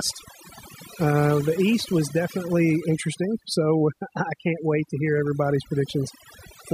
West. Uh, the East was definitely interesting. So I can't wait to hear everybody's predictions for